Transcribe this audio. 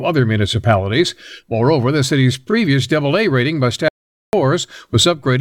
other municipalities. Moreover, the city's previous AA rating by Standard Poor's was upgraded